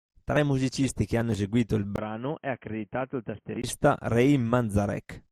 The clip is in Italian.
Tra i musicisti che hanno eseguito il brano è accreditato il tastierista Ray Manzarek.